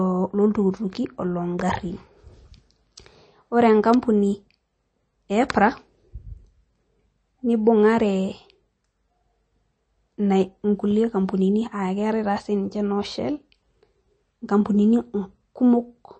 looltukituki oloogarin. ore enkampuni e epra nibungare Ina nkulie kampunini aa keetae taa noo shell .nkampunini kumok.